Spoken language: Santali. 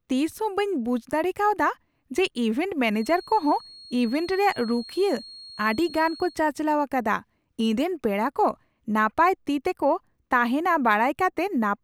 ᱛᱤᱥᱦᱚᱸ ᱵᱟᱹᱧ ᱵᱩᱡᱷ ᱫᱟᱲᱮ ᱠᱟᱣᱫᱟ ᱡᱮ ᱤᱵᱷᱮᱱᱴ ᱢᱮᱹᱱᱮᱡᱟᱨ ᱠᱚᱦᱚᱸ ᱤᱵᱷᱮᱱᱴ ᱨᱮᱭᱟᱜ ᱨᱩᱠᱷᱤᱭᱟᱹ ᱟᱹᱰᱤ ᱜᱟᱱ ᱠᱚ ᱪᱟᱪᱟᱞᱟᱣ ᱟᱠᱟᱫᱟ ! ᱤᱧ ᱨᱮᱱ ᱯᱮᱲᱟ ᱠᱚ ᱱᱟᱯᱟᱭ ᱛᱤ ᱛᱮᱠᱚ ᱛᱟᱦᱮᱱᱟ ᱵᱟᱲᱟᱭ ᱠᱟᱛᱮ ᱱᱟᱯᱟᱭ